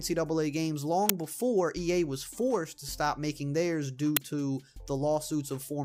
NCAA games long before EA was forced to stop making theirs due to the lawsuits of former